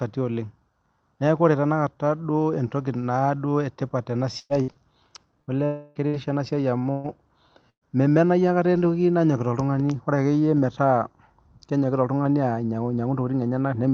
tasati oleng neaku ore entoki etipat olee kerertisho enasia amu memenayu etoki naasita oltungani bora akeyie metaa